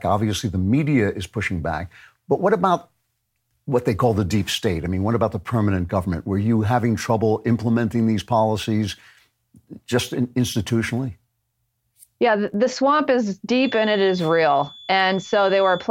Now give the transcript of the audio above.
Obviously the media is pushing back. But what about what they call the deep state? I mean, what about the permanent government? Were you having trouble implementing these policies just institutionally? yeah, the, swamp is deep and it is real. And so there were